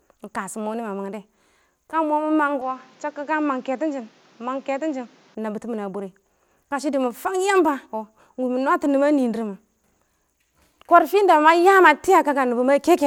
ɪng ka shɔ mɔ nɪma mangdɛ ka mɔ mɪ mang kɔ chak kakka mang kɛtɪshɪn dɪ mʊ ɪng bwaan tɪ mɔ a bwɛrɛ, kashɪ daɪ fang Yamba kɔ ɪng wɪ mɪ nwatɔ nɪma a nɪɪn dɪrr mɪn, kɔrfɪ da ma yangɪn kakkan nɪbɔ ma kɛ